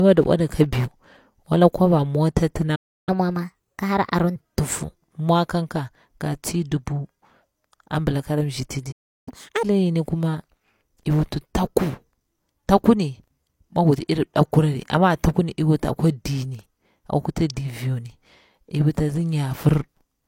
ma dabwada ka biu wala kwaba mota ti ɗa mwama ki hara arun tufu mwa kan nka ga tsi dubu ambila kara mshiti dini. A yila kuma iyi wuti taku, taku ni mig wuti iriɓɓakkurari, ama a taku ni i wuta akwa dini okuta dir viu ni, iy wuta zinyafur